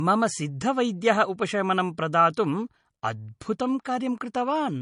मम सिद्धवैद्यः उपशमनं प्रदातुम् अद्भुतं कार्यं कृतवान्।